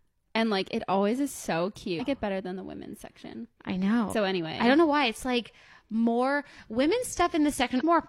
And like it always is so cute like it better than the women's section. I know. So anyway, I don't know why it's like more women's stuff in the section. more